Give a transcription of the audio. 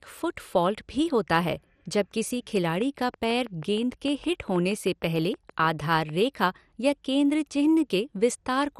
'foot fault' भी होता है जब किसी खिलाड़ी का पैर गेंद के हिट होने से पहले आधार रेखा या केंद्र चिह्न के विस्तार